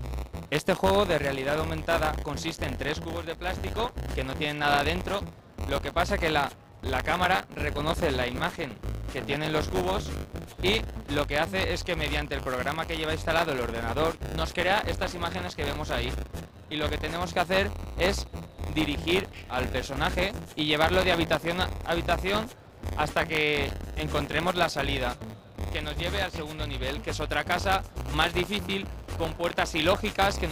Este juego de realidad aumentada consiste en tres cubos de plástico que no tienen nada dentro. Lo que pasa que la, la cámara reconoce la imagen que tienen los cubos y lo que hace es que mediante el programa que lleva instalado el ordenador nos crea estas imágenes que vemos ahí. Y lo que tenemos que hacer es dirigir al personaje y llevarlo de habitación a habitación hasta que encontremos la salida, que nos lleve al segundo nivel, que es otra casa más difícil, con puertas ilógicas que